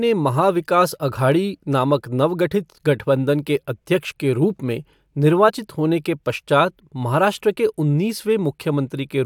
ने महा विकास अघाड़ी नामक नवगठित गठबंधन के अध्यक्ष के रूप में निर्वाचित होने के पश्चात महाराष्ट्र के उन्नीसवें मुख्यमंत्री के